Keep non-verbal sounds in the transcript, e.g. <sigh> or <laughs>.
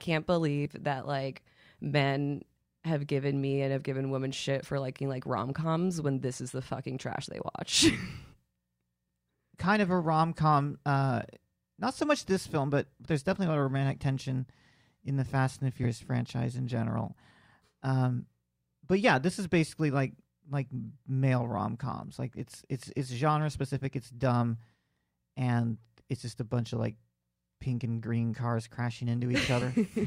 can't believe that like men have given me and have given women shit for liking like rom coms when this is the fucking trash they watch. <laughs> kind of a rom com, uh, not so much this film, but but there's definitely a lot of romantic tension in the Fast and the Furious franchise in general. Um, but yeah, this is basically like like male rom coms. Like it's it's it's genre specific. It's dumb, and it's just a bunch of like pink and green cars crashing into each other